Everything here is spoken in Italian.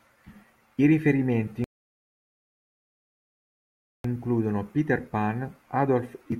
I riferimenti includono Peter Pan, Adolf